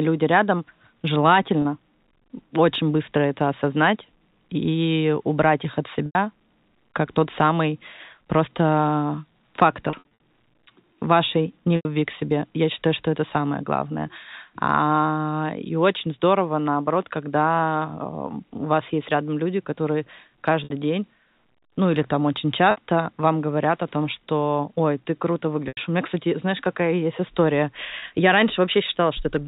люди рядом, желательно очень быстро это осознать и убрать их от себя, как тот самый просто фактор вашей нелюбви к себе. Я считаю, что это самое главное. А, и очень здорово, наоборот, когда э, у вас есть рядом люди, которые каждый день ну или там очень часто вам говорят о том, что «Ой, ты круто выглядишь». У меня, кстати, знаешь, какая есть история? Я раньше вообще считала, что это,